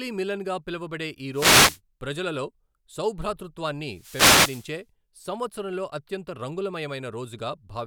melon' గా పిలువబడే ఈ రోజు, ప్రజలలో సౌభ్రాతృత్వాన్ని పెంపొందించే, సంవత్సరంలో అత్యంత రంగులమయమైన రోజుగా